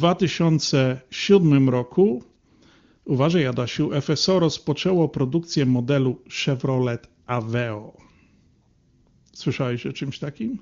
2007 roku, uważaj Adasiu, FSO rozpoczęło produkcję modelu Chevrolet Aveo. Słyszałeś o czymś takim?